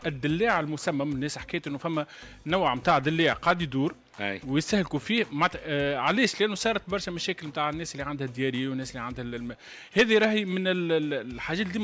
الدلاع المسمم الناس حكيت انه فما نوع نتاع دلاع قاعد يدور أي. ويستهلكوا فيه ت... آه علاش لانه صارت برشا مشاكل نتاع الناس اللي عندها دياري والناس اللي عندها الم... هذه راهي من ال... الحاجات اللي ديما